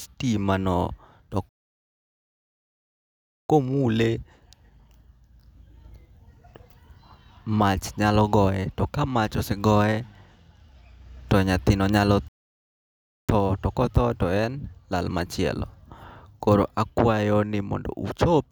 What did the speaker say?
sitimano to komule mach nyalo goye, to ka mach osegoye to nyathino nyalo tho to kotho to en lal machielo roko akuayo ni mondo uchopi